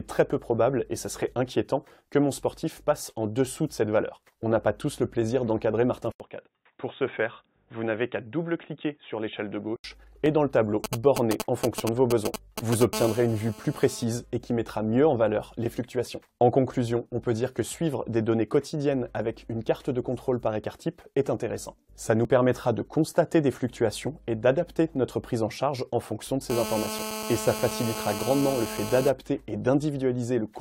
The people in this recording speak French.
est très peu probable, et ça serait inquiétant, que mon sportif passe en dessous de cette valeur. On n'a pas tous le plaisir d'encadrer Martin Fourcade. Pour ce faire, vous n'avez qu'à double-cliquer sur l'échelle de gauche et dans le tableau borné en fonction de vos besoins. Vous obtiendrez une vue plus précise et qui mettra mieux en valeur les fluctuations. En conclusion, on peut dire que suivre des données quotidiennes avec une carte de contrôle par écart type est intéressant. Ça nous permettra de constater des fluctuations et d'adapter notre prise en charge en fonction de ces informations. Et ça facilitera grandement le fait d'adapter et d'individualiser le